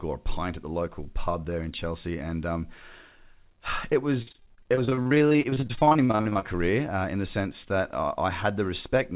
or a pint at the local pub there in Chelsea, and um, it was it was a really it was a defining moment in my career uh, in the sense that uh, I had the respect